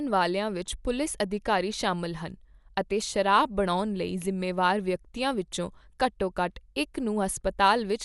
ਵਾਲਿਆਂ ਵਿੱਚ ਪੁਲਿਸ ਅਧਿਕਾਰੀ ਸ਼ਾਮਲ ਹਨ, ਅਤੇ ਸ਼ਰਾਬ ਬਣਾਉਣ ਲਈ ਜ਼ਿੰਮੇਵਾਰ ਵਿਅਕਤੀਆਂ ਵਿੱਚੋਂ ਘੱਟੋ ਘੱਟ ਇੱਕ ਨੂੰ ਹਸਪਤਾਲ ਵਿੱਚ